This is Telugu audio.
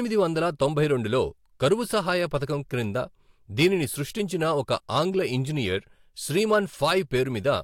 వందల తొంభై రెండులో కరువు సహాయ పథకం క్రింద దీనిని సృష్టించిన ఒక ఆంగ్ల ఇంజనీర్ శ్రీమాన్ ఫాయ్ పేరు మీద